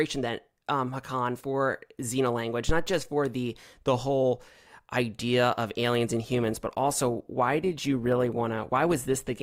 then, um, Hakan for Xenolanguage, not just for the the whole idea of aliens and humans, but also why did you really want to? Why was this the